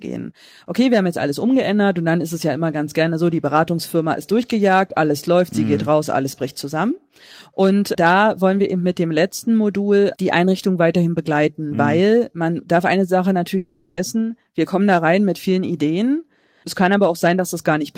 gehen. Okay, wir haben jetzt alles umgeändert und dann ist es ja immer ganz gerne so, die Beratungsfirma ist durchgejagt, alles läuft, sie mhm. geht raus, alles bricht zusammen. Und da wollen wir eben mit dem letzten Modul die Einrichtung weiterhin begleiten, mhm. weil man darf eine Sache natürlich vergessen. Wir kommen da rein mit vielen Ideen es kann aber auch sein, dass das gar nicht